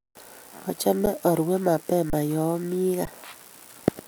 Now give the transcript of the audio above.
Achame arue mapema yoomi gaa